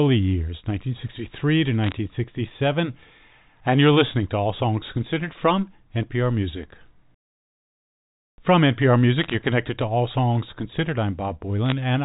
Years, 1963 to 1967. And you're listening to All Songs Considered from NPR Music. From NPR Music, you're connected to All Songs Considered. I'm Bob Boilen, and